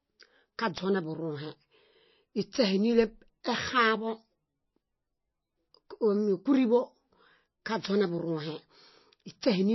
kaźonẽḃurũhe, iśehe níliḃu kaxaaḃõ ku- mimi kúriḃo kaźonẽḃurũhe, iśehe